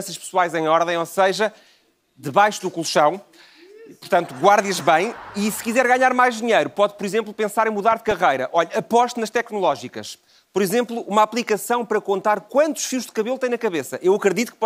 pessoais em ordem, ou seja, debaixo do colchão. Portanto, guarde-as bem e se quiser ganhar mais dinheiro, pode, por exemplo, pensar em mudar de carreira. Olha, aposte nas tecnológicas. Por exemplo, uma aplicação para contar quantos fios de cabelo tem na cabeça. Eu acredito que